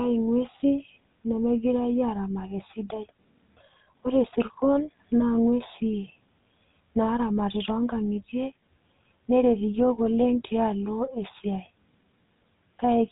ng'uesi nemegirai aramat esidai. Ore sirkon naa ng'uesi naaramati tongang'itie neret iyiok oleng' tialo esiai. Kake